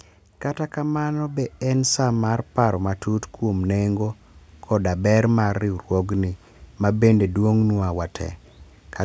kata kamano be en saa mar paro matut kuom nengo koda ber mar riwruogni ma bende duong'nwa wate.